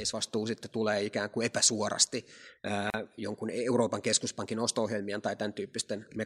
yhteisvastuu sitten tulee ikään kuin epäsuorasti ää, jonkun Euroopan keskuspankin osto-ohjelmien tai tämän tyyppisten